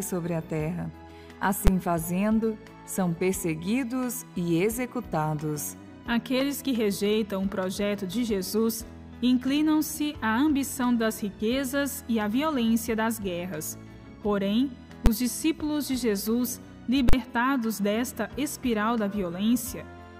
sobre a terra. Assim fazendo, são perseguidos e executados. Aqueles que rejeitam o projeto de Jesus inclinam-se à ambição das riquezas e à violência das guerras. Porém, os discípulos de Jesus, libertados desta espiral da violência,